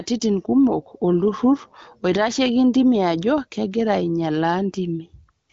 nkatitin kumok olturrur oitasheki ntimi ajo kegira ainyalaa ntimi